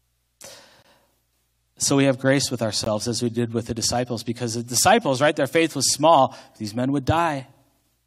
So we have grace with ourselves as we did with the disciples because the disciples, right, their faith was small. These men would die.